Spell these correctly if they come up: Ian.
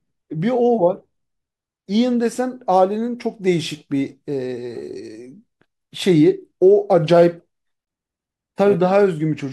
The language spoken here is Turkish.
Bir o var. Ian desen ailenin çok değişik bir e, şeyi. O acayip Tabii daha özgün bir çocuk.